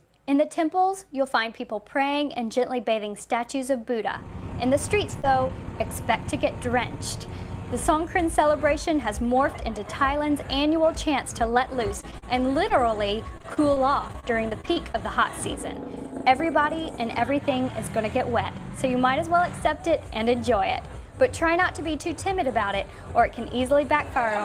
In the temples, you'll find people praying and gently bathing statues of Buddha. In the streets, though, expect to get drenched. The Songkran celebration has morphed into Thailand's annual chance to let loose and literally cool off during the peak of the hot season. Everybody and everything is going to get wet, so you might as well accept it and enjoy it. But try not to be too timid about it, or it can easily backfire